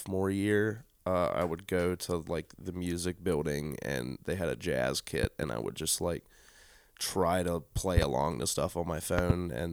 year, uh, I would go to like the music building, and they had a jazz kit, and I would just like try to play along to stuff on my phone. And